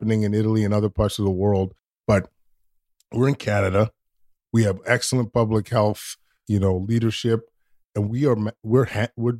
in italy and other parts of the world but we're in canada we have excellent public health you know leadership and we are we're ha- we're